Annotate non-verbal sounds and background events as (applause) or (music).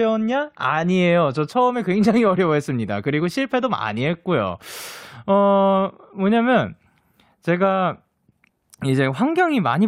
어려웠냐? 아니에요. 저 처음에 굉장히 (laughs) 어려워했습니다. 그리고 실패도 많이 했고요. 어, 뭐냐면, 제가 이제 환경이 많이